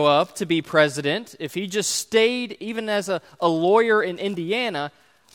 up to be president, if he just stayed even as a, a lawyer in Indiana,